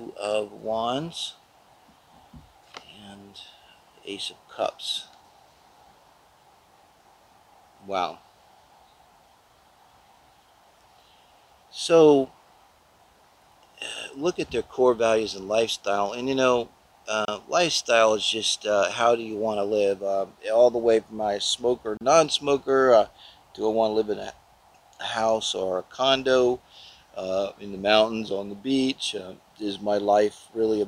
of wands and ace of cups. Wow. So look at their core values and lifestyle. And you know, uh, lifestyle is just uh, how do you want to live? Um, all the way from my smoker, non-smoker. Uh, do I want to live in a house or a condo? Uh, in the mountains, on the beach. Uh, is my life really